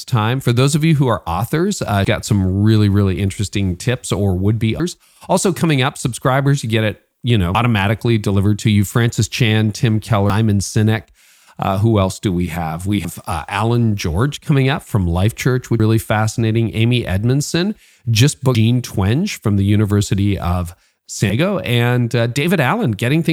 time. For those of you who are authors, uh, got some really, really interesting tips or would be authors. Also, coming up, subscribers, you get it, you know, automatically delivered to you. Francis Chan, Tim Keller, Simon Sinek uh, who else do we have? We have uh, Alan George coming up from Life Church, which really fascinating. Amy Edmondson just booked Jean Twenge from the University of San Diego, and uh, David Allen getting